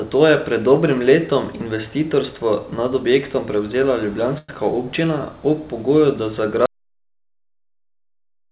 Zato je pred dobrim letom investitorstvo nad objektom prevzela ljubljanska občina, ob pogoju, da za gradnjo